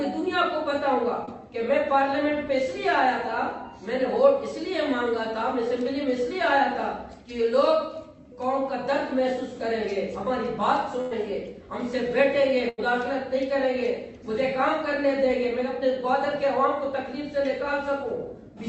دنیا کو بتاؤں گا کہ میں پارلیمنٹ پہ اس لیے آیا تھا میں نے ووٹ اس لیے مانگا تھا میں اسمبلی میں اس لیے آیا تھا کہ لوگ قوم کا درد محسوس کریں گے ہماری بات سنیں گے ہم سے بیٹھیں گے مداخلت نہیں کریں گے مجھے کام کرنے دیں گے میں اپنے گوادر کے عوام کو تکلیف سے نکال سکوں